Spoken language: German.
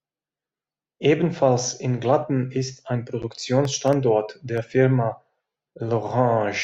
Ebenfalls in Glatten ist ein Produktionsstandort der Firma L’Orange